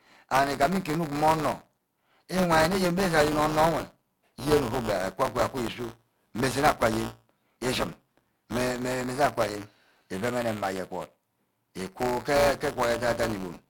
and igam ike wu inuck mme onor iwani nni nne ja ayen onor nwe yen urugbahe akwa-kwa isu mme esen aka eyen, ivanne mme aye egwort, iku ke egwort ke adan igbon